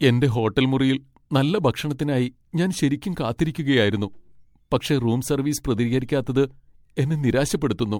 എന്റെ ഹോട്ടൽ മുറിയിൽ നല്ല ഭക്ഷണത്തിനായി ഞാൻ ശരിക്കും കാത്തിരിക്കുകയായിരുന്നു, പക്ഷേ റൂം സർവീസ് പ്രതികരിക്കാത്തത് എന്നെ നിരാശപ്പെടുത്തുന്നു.